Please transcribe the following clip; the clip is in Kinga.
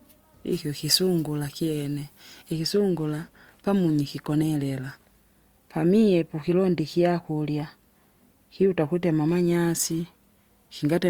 ikyo kisungura kyene. Ikisungura, pamunyi kikonelela, pamie pokilonda ikyakurya, kiuta kutema amanyasi, kingatema